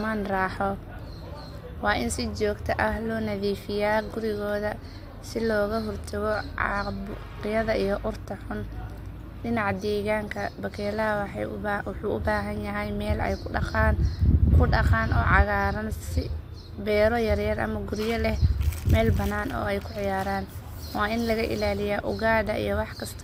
raaxo. Waa in si joogto ah loo nadiifiyaa gurigooda si looga hortago caabuqyada iyo urta xun. Dhinaca deegaanka, bakaylaha waxay u baahan yihiin meel ay ku daaqaan oo cagaaran, sida beero yaryar ama guryo leh meel banaan oo ay ku ciyaaraan. Waa in laga ilaaliyaa ugaadha iyo wax kasta